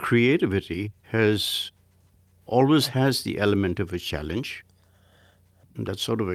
creativity has always has the element of a challenge, that's sort of